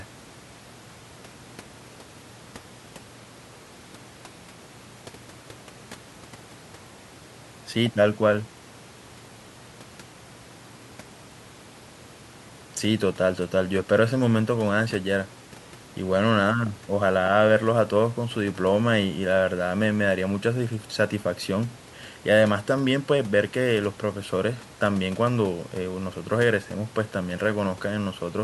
Sí, tal cual. Sí, total, total. Yo espero ese momento con ansia, Yera. Y bueno, nada, ojalá verlos a todos con su diploma y, y la verdad me, me daría mucha satisf- satisfacción. Y además también pues ver que los profesores también cuando eh, nosotros egresemos pues también reconozcan en nosotros